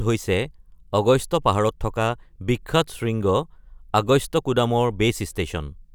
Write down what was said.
হৈছে অগস্ত্য পাহাৰত থকা বিখ্যাত শৃংগ আগস্ত্যকুডামৰ ভিত্তি ষ্টেচন।